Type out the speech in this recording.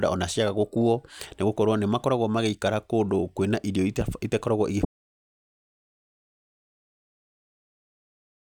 ona ciaga gũkuuo, nĩ gũkorwo nĩ makoragwo magĩikara kũndũ kwĩna irio itakoragwo igĩbatara